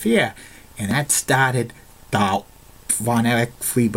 interfere, and that started the Von Erich Freebird